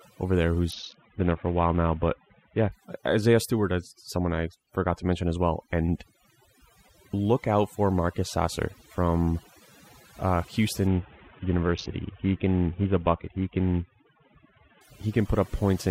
over there, who's been there for a while now. But yeah, Isaiah Stewart is someone I forgot to mention as well. And look out for Marcus Sasser from uh, Houston university. He can he's a bucket. He can he can put up points